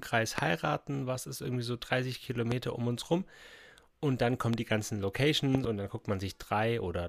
Umkreis heiraten, was ist irgendwie so 30 Kilometer um uns rum, und dann kommen die ganzen Locations und dann guckt man sich 3 oder